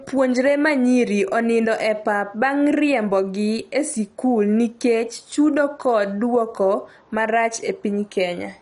Jopuonjre ma nyiri onindo e pap bang' riembogi e skul nikech chudo kod duoko marach e piny Kenya